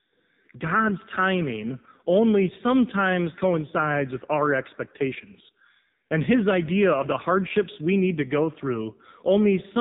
God's timing only sometimes coincides with our expectations. And his idea of the hardships we need to go through only